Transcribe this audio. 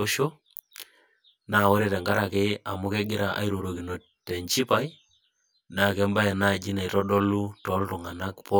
tolosho, naa tenkaraki amu kegira airorokino tenchipai, na kebae nai naitodolu toltung'anak